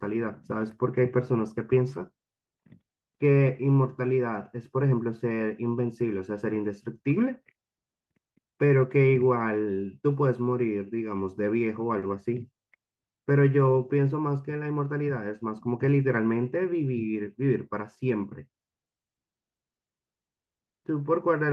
inmortalidad, ¿sabes? Porque hay personas que piensan que inmortalidad es, por ejemplo, ser invencible, o sea, ser indestructible, pero que igual tú puedes morir, digamos, de viejo o algo así. Pero yo pienso más que la inmortalidad es más como que literalmente vivir, vivir para siempre. ¿Tú por cuál de